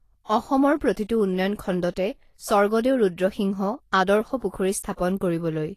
অসমৰ প্ৰতিটো উন্নয়ন খণ্ডতে স্বৰ্গদেউ ৰুদ্ৰসিংহ আদৰ্শ পুখুৰী স্থাপন কৰিবলৈ